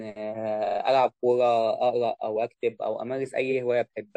آه، ألعب كورة أقرأ أو أكتب أو أمارس أي هواية بحبها